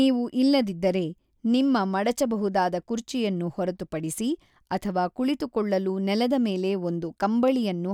ನೀವು ಇಲ್ಲದಿದ್ದರೆ, ನಿಮ್ಮ ಮಡಚಬಹುದಾದ ಕುರ್ಚಿಯನ್ನು ಹೊರತುಪಡಿಸಿ ಅಥವಾ ಕುಳಿತುಕೊಳ್ಳಲು ನೆಲದ ಮೇಲೆ ಒಂದು ಕಂಬಳಿಯನ್ನು